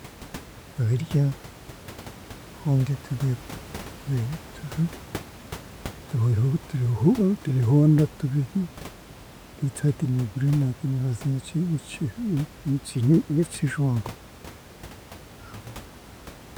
tubirya, obundi obihonda tubi tubiho-, tubiho-, tubiho-, tubihonda tubirya biitu hati ningura enanka emibazi y'eki- y'eki-, y'ekijungu.